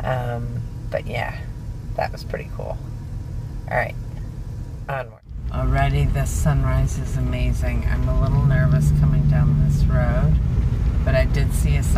Um, but yeah, that was pretty cool. All right, onward. Already the sunrise is amazing. I'm a little nervous coming down this road, but I did see a